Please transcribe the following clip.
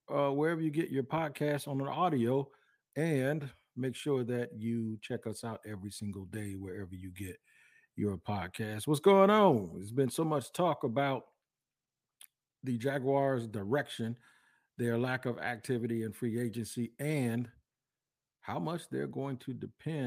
uh, wherever you get your podcast on an audio. And make sure that you check us out every single day, wherever you get your podcast. What's going on? There's been so much talk about the Jaguars' direction, their lack of activity in free agency, and how much they're going to depend